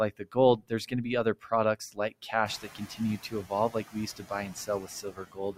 like the gold. There's going to be other products like cash that continue to evolve. Like we used to buy and sell with silver, gold